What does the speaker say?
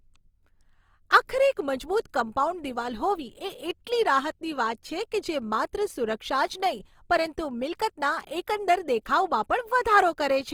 આખરે એક મજબૂત કમ્પાઉન્ડ દિવાલ હોવી એ એટલી રાહતની વાત છે કે જે માત્ર સુરક્ષા જ નહીં પરંતુ મિલકતના એકંદર દેખાવમાં પણ વધારો કરે